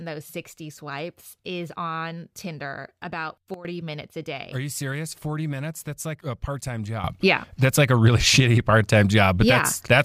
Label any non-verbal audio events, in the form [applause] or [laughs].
those 60 swipes is on Tinder about 40 minutes a day. Are you serious? 40 minutes? That's like a part-time job. Yeah. That's like a really [laughs] shitty part-time job, but yeah. that's that's